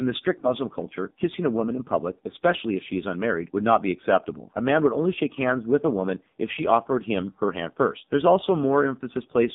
in the strict Muslim culture, kissing a woman in public, especially if she is unmarried, would not be acceptable. A man would only shake hands with a woman if she offered him her hand first. There's also more emphasis placed